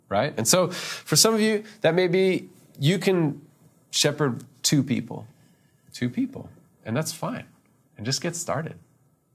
right? And so, for some of you, that may be you can shepherd two people, two people, and that's fine. And just get started